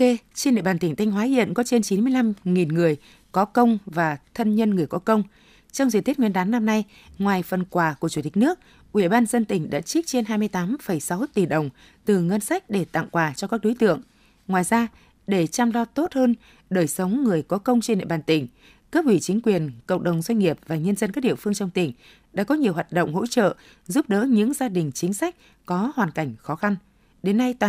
kê, trên địa bàn tỉnh Thanh Hóa hiện có trên 95.000 người có công và thân nhân người có công. Trong dịp Tết Nguyên đán năm nay, ngoài phần quà của Chủ tịch nước, Ủy ban dân tỉnh đã trích trên 28,6 tỷ đồng từ ngân sách để tặng quà cho các đối tượng. Ngoài ra, để chăm lo tốt hơn đời sống người có công trên địa bàn tỉnh, cấp ủy chính quyền, cộng đồng doanh nghiệp và nhân dân các địa phương trong tỉnh đã có nhiều hoạt động hỗ trợ, giúp đỡ những gia đình chính sách có hoàn cảnh khó khăn. Đến nay, toàn